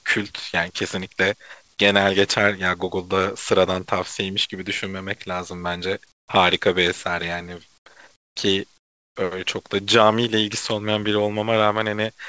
kült yani kesinlikle genel geçer ya Google'da sıradan tavsiyeymiş gibi düşünmemek lazım bence. Harika bir eser yani ki öyle çok da camiyle ilgisi olmayan biri olmama rağmen hani